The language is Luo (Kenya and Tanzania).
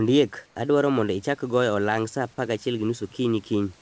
Ondiek, adwaro mondo ichak goyo olang ' sa 11:30 okinyi kiny.